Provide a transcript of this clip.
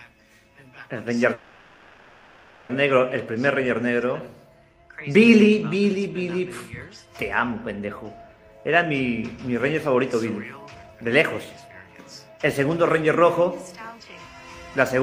el Ranger Negro, el primer Ranger Negro. Billy, Billy, Billy, te amo, pendejo. Era mi, mi Ranger favorito, Billy. De lejos. El segundo Ranger Rojo. La